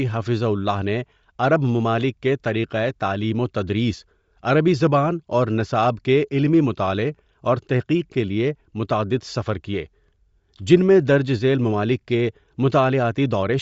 حفظہ اللہ نے عرب ممالک کے طریقہ تعليم وتدریس عربی زبان اور نصاب کے علمی مطالعہ اور تحقیق کے لیے متعدد سفر کیے جن میں درج ذیل ممالک کے مطالعاتی دورے